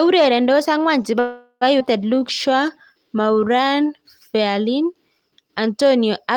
Cheureretos akwang chepo united luke shaw ,marauane fellaini, Antonio